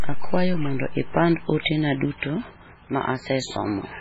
Akwayo mondo ipandd ote na duto ma asesomo.